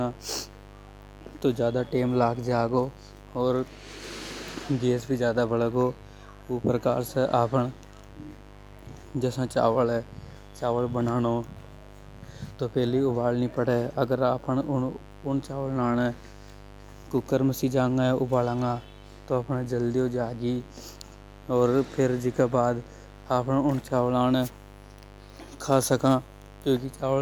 तो ज्यादा टेम लाग जा गी। ओर गैस भी ज्यादा भले हो, तो ऊ प्रकार से चावल बनानो तो उबाल नि पड़े। अगर ऊ चावल नाने आफ़न कुक्कर से सीजा गा तो जल्दी हो जागी । अर बन बा के बाद आफ़न ऊ चावल नाने खा सका क्योंकि